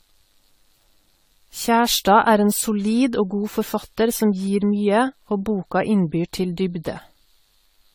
Kjærstad er en solid og god forfatter som gir mye, og boka innbyr til dybde.